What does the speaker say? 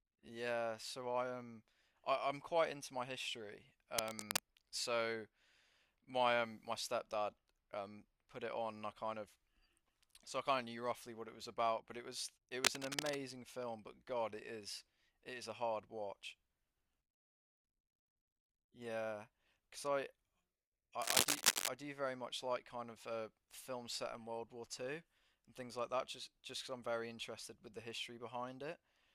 Yeah, so I am I, I'm quite into my history. Um, so my um my stepdad um put it on and I kind of so I kind of knew roughly what it was about, but it was it was an amazing film, but God, it is it is a hard watch. Yeah, because I, I I do I do very much like kind of uh, films set in World War Two and things like that, just just 'cause I'm very interested with the history behind it.